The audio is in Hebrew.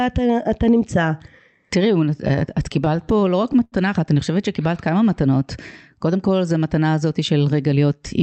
אתה, אתה נמצא. תראי, את, אה, את קיבלת פה לא רק מתנה אחת, אני חושבת שקיבלת כמה מתנות. קודם כל, זו מתנה הזאת של רגע להיות עם